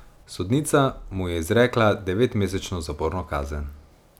Sodnica mu je izrekla devetmesečno zaporno kazen.